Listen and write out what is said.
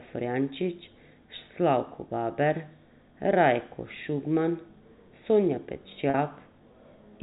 Forjanič, Slavko Gaber, Rajko Šugman, Sonja Pečjak